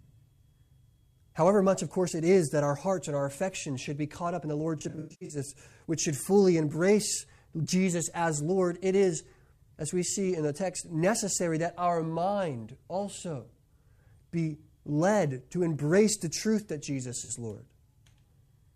However much, of course, it is that our hearts and our affections should be caught up in the Lordship of Jesus, which should fully embrace Jesus as Lord, it is, as we see in the text, necessary that our mind also be led to embrace the truth that Jesus is Lord.